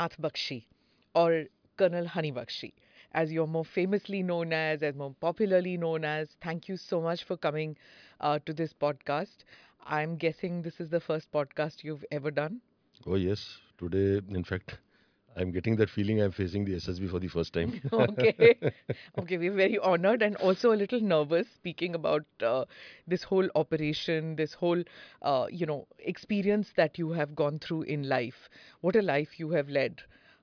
Nath Bakshi or Colonel Hunny Bakshi, as you're more famously known as, as more popularly known as. Thank you so much for coming uh, to this podcast. I'm guessing this is the first podcast you've ever done. Oh, yes. Today, in fact, I'm getting that feeling I'm facing the SSB for the first time. okay. Okay, we're very honored and also a little nervous speaking about uh, this whole operation, this whole, uh, you know, experience that you have gone through in life. What a life you have led,